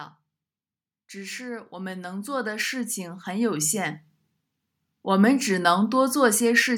的，只是我们能做的事情很有限，我们只能多做些事